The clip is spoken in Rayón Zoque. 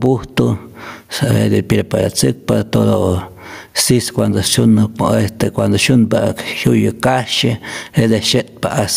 ompapujtu, jete preparatzäkpa todo sis cuando syunu cuando syunpa'äk jyuyä kasyi', jete sye'tpa